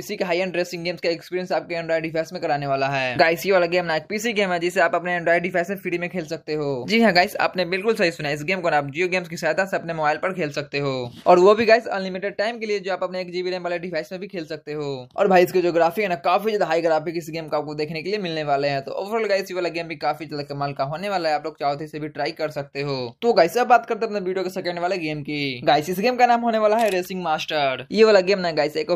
PC के high end racing games का experience आपके एंड्रॉइड डिवाइस में कराने वाला है गाइस ये वाला गेम ना एक पीसी गेम है जिसे आप अपने एंड्रॉइड डिवाइस में फ्री में खेल सकते हो जी हाँ गाइस आपने बिल्कुल सही सुना इस गेम को आप जियो गेम्स की सहायता से अपने मोबाइल पर खेल सकते हो और वो भी गाइस अनलिमिटेड टाइम के लिए जो आप अपने एक जीबी रैम वाले डिवाइस में भी खेल सकते हो और भाई इसके जो ग्राफिक है ना काफी ज्यादा हाई ग्राफिक इस गेम का आपको देखने के लिए मिलने वाले हैं तो ओवरऑल गाइस ये वाला गेम भी काफी ज्यादा कमाल का होने वाला है आप लोग चाहो तो इसे भी ट्राई कर सकते हो तो गाइस अब बात करते हैं अपने वीडियो के सेकंड वाले गेम की गाइस इस गेम का नाम होने वाला है रेसिंग मास्टर ये वाला गेम ना गाइस एक